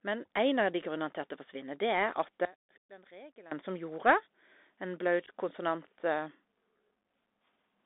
Men en av de grunnene til at det forsvinner, det er at r den regelen som gjorde en blaut konsonant en